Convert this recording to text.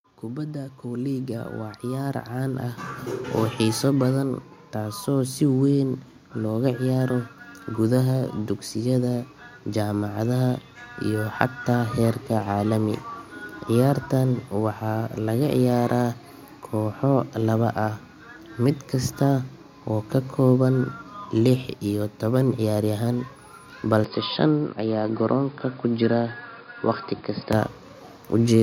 Kubadda kolayga waa ciyaar caan ah oo xiiso badan taasoo si weyn looga ciyaaro gudaha dugsiyada, jaamacadaha iyo xataa heerka caalami. Ciyaartan waxaa lagu ciyaaraa kooxo laba ah, mid kasta oo ka kooban lix iyo toban ciyaaryahan, balse shan ayaa garoonka ku jira wakhti kasta.